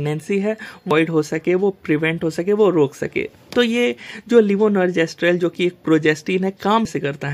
pregnancy है वो avoid हो सके वो प्रिवेंट हो सके वो रोक सके तो ये जो लिवोनर्जेस्ट्रेल जो कि एक प्रोजेस्टिन है काम कैसे करता